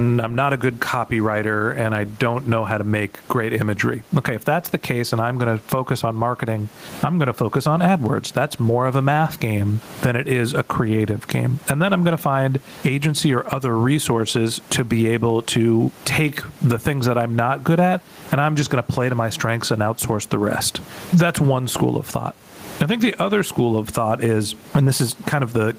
I'm not a good copywriter, and I don't know how to make great imagery. Okay, if that's the case, and I'm going to focus on marketing, I'm going to focus on AdWords. That's more of a math game than it is a creative game. And then I'm going to find agency or other resources to be able to take the things that I'm not good at, and I'm just going to play to my strengths and outsource the rest. That's one school of thought. I think the other school of thought is, and this is kind of the